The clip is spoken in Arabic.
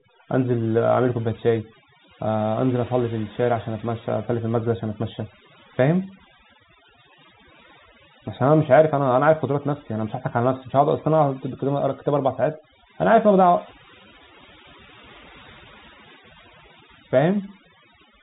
انزل اعمل كوبايه شاي آه، انزل اصلي في الشارع عشان اتمشى اصلي في المسجد عشان اتمشى فاهم عشان انا مش عارف انا انا عارف قدرات نفسي انا مش هضحك على نفسي مش هقعد اصل انا هقعد كده اقرا كتاب اربع ساعات انا عارف ان أنا بضيع وقت فاهم